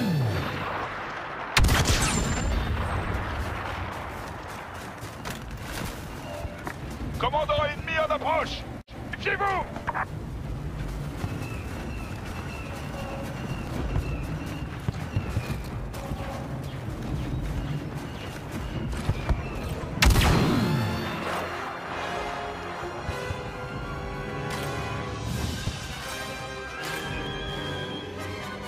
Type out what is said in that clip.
Commandant ennemi en approche Chez vous